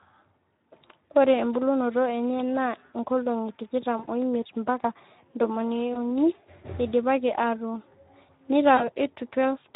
ore embulunoto enye naa nkolongi tikitam ooimiet mbaka tomoniuni eidipaki aatuun. neitau 8-12tons